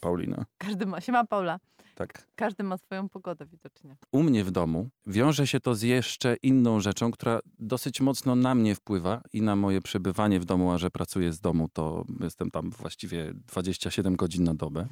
Paulina. Każdy ma, siema Paula. Tak. Każdy ma swoją pogodę widocznie. U mnie w domu wiąże się to z jeszcze inną rzeczą, która dosyć mocno na mnie wpływa i na moje przebywanie w domu, a że pracuję z domu, to jestem tam właściwie 27 godzin na dobę